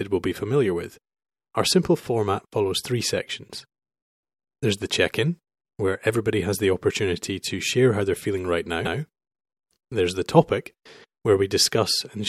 will be familiar with, our simple format follows three sections. There's the check in, where everybody has the opportunity to share how they're feeling right now. There's the topic, where we discuss and